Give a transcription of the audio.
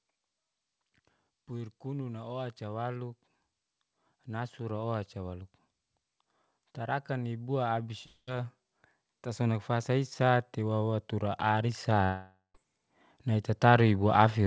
puirkununa o'ca walo nasur o'ca walo. Tarakani bua abis ira tasonak fasaissa'te wawatura a'rissa'te nai tatari wa'afira